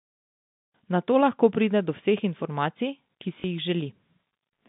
Nato lahko pride do vseh informacij, ki si jih želi.